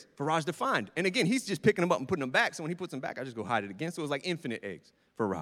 for Raj to find. And again, he's just picking them up and putting them back. So when he puts them back, I just go hide it again. So it was like infinite eggs for